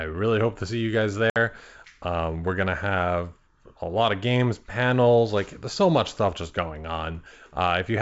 really hope to see you guys there. Um, we're going to have a lot of games, panels, like there's so much stuff just going on. Uh, if you